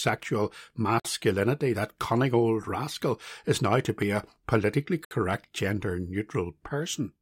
masculinity, that cunning old rascal, is now to be a politically correct, gender neutral person.